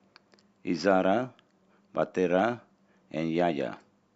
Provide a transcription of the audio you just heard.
Izzara and Yahaya